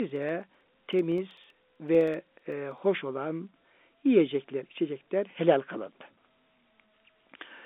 size temiz ve e, hoş olan yiyecekler, içecekler helal kalındı.